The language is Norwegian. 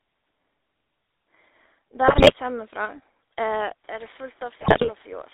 Der jeg kjeme fra er det fullt av fjell og fjord.